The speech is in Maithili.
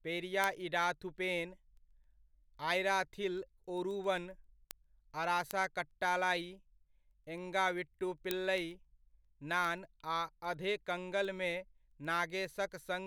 'पेरिया इडाथू पेन', 'आयराथिल ओरूवन', 'अरासा कट्टालाइ', 'एंगा वीट्टू पिल्लइ', 'नान' आ 'अधे कंगल' मे नागेशक सङ्ग